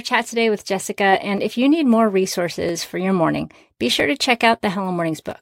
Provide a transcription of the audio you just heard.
chat today with Jessica. And if you need more resources for your morning, be sure to check out the Hello Mornings book.